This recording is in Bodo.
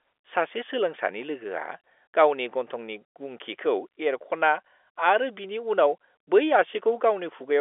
सासे सोलोंसानि लोगोआ गावनि गन्थंनि गुंखिखौ एरख'ना आरो बिनि उनाव बै आसिखौ गावनि खुगायाव